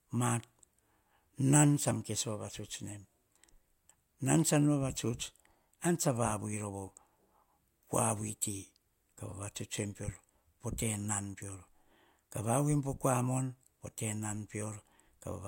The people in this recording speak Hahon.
ma nan, tsan vavatuts nem, nan tsan avatuts, ean tsa vavui rova o kua vuiti ka vavatuts me peor po nan peor. Ka vavui po kua mon po te nan peor. Ka